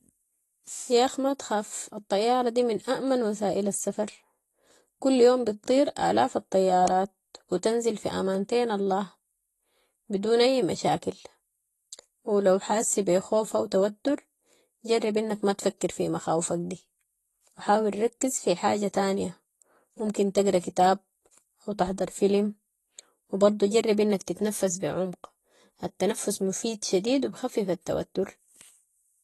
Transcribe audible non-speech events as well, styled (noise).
(noise) ياخ ما تخاف، الطيارة دي من اامن وسائل السفر، كل يوم بتطير الاف الطيارات و تنزل في امانتين الله، بدون اي مشاكل ولو حاسي بي خوف او توتر، جرب انك ماتفكر في مخاوفك دي و حاول ركز في حاجة تانية، ممكن تقرا كتاب او تحضر فيلم و برضو جرب انك تتنفس بعمق، التنفس مفيد شديد و بخفف التوتر. (noise)